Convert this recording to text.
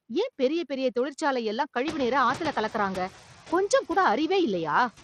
ஏன் பெரிய பெரிய தொழிற்சாலை எல்லாம் கழிவுநீர ஆத்துல கலக்குறாங்க. கொஞ்சம் கூட அறிவே இல்லையா?